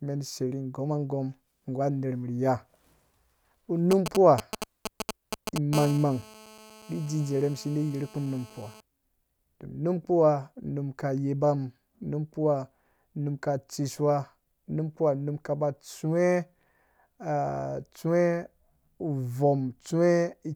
men sei ri goma gom gu aner mum ni ya unum kpuwa mangmang ri dzi dzerhemi si dai yerkum num kpuwa to num kpuwa num ka yepa mum num kpuwa num keishuwa num kpuwa num kaba tsuwe eh uvom tsuwe